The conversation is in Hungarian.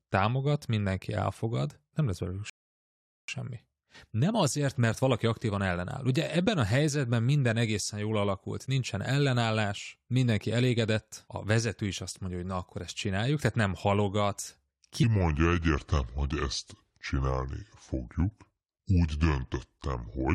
támogat, mindenki elfogad, nem lesz belőlük semmi. Nem azért, mert valaki aktívan ellenáll. Ugye ebben a helyzetben minden egészen jól alakult, nincsen ellenállás, mindenki elégedett, a vezető is azt mondja, hogy na akkor ezt csináljuk, tehát nem halogat, kimondja egyértelmű, hogy ezt csinálni fogjuk, úgy döntöttem, hogy